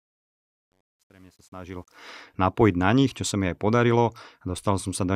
PSH, takže som extrémne sa snažil napojiť na nich, čo sa mi aj podarilo. Dostal som sa do